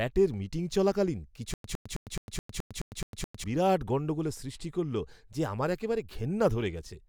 ফ্ল্যাটের মিটিং চলাকালীন কিছু বিরাট গণ্ডগোলের সৃষ্টি করল যে আমার একেবারে ঘেন্না ধরে গেছে!